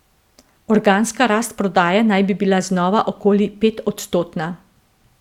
Organska rast prodaje naj bi bila znova okoli petodstotna.